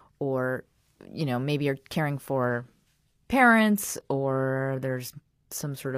or you know, maybe you're caring for parents or there's some sort